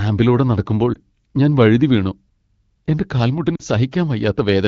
റാമ്പിലൂടെ നടക്കുമ്പോൾ ഞാൻ വഴുതിവീണു. എന്റെ കാൽമുട്ടിന് സഹിക്കാൻ വയ്യാത്ത വേദന.